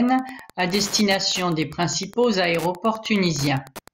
à destination des principaux aéroports tunisiens.